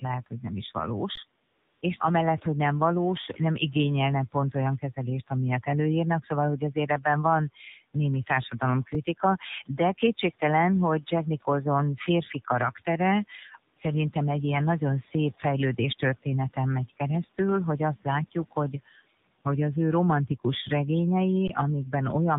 lehet, hogy nem is valós, és amellett, hogy nem valós, nem igényelne pont olyan kezelést, amilyet előírnak, szóval, hogy azért ebben van némi társadalomkritika, de kétségtelen, hogy Jack Nicholson férfi karaktere, szerintem egy ilyen nagyon szép fejlődés történetem, megy keresztül, hogy azt látjuk, hogy hogy az ő romantikus regényei, amikben olyan